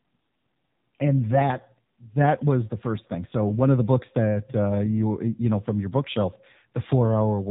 And that that was the first thing. So one of the books that uh, you you know from your bookshelf, the Four Hour